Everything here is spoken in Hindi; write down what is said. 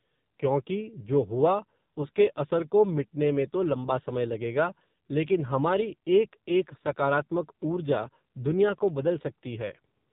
क्योंकि, जो हुवा, उसके असर को मिटने में तो लंबा समय लगेगा, लेकिन हमारी एक एक सकारात्मक ऊर्जा, दुनिया को बदल सकती है